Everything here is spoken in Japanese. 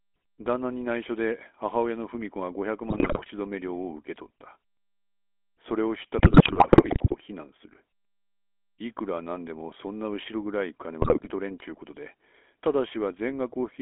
旦那に内緒で母親の文子が500万の口止め料を受け取った。それを知った正は文子を非難する。いくらなんでもそんな後ろ暗い金は受け取れんちゅうことで、ただしは全額を引き